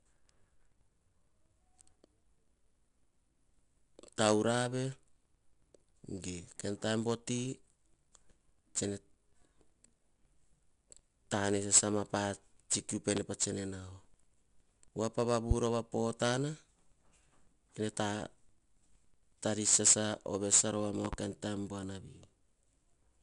taurave geoh kain taim voti. Pah tsane tane sasama pa tsi kiu pene tsene nao voa pah vavu rova potana taris ove sasaroma oh bon buanavi